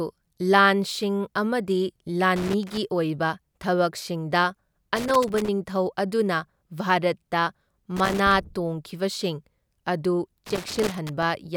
ꯂꯥꯟꯁꯤꯡ ꯑꯃꯗꯤ ꯂꯥꯟꯃꯤꯒꯤ ꯑꯣꯏꯕ ꯊꯕꯛꯁꯤꯡꯗ, ꯑꯅꯧꯕ ꯅꯤꯡꯊꯧ ꯑꯗꯨꯅ ꯚꯥꯔꯠꯇ ꯃꯥꯅꯥ ꯇꯣꯡꯈꯤꯕꯁꯤꯡ ꯑꯗꯨ ꯆꯦꯠꯁꯤꯜꯍꯟꯕ